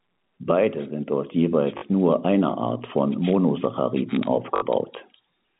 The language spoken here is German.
Beide sind aus jeweils nur einer Art von Monosacchariden aufgebaut.